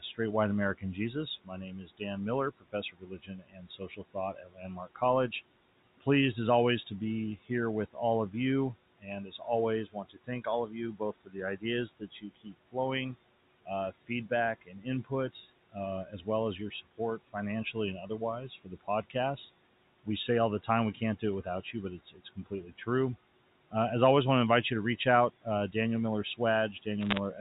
Straight White American Jesus. My name is Dan Miller, professor of religion and social thought at Landmark College. Pleased as always to be here with all of you, and as always, want to thank all of you both for the ideas that you keep flowing, uh, feedback and input, uh, as well as your support financially and otherwise for the podcast. We say all the time we can't do it without you, but it's it's completely true. Uh, as always, I want to invite you to reach out, uh, Daniel Miller Swag, Daniel Miller